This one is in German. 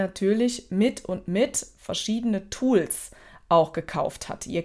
natürlich mit und mit verschiedene Tools auch gekauft hatte. Ihr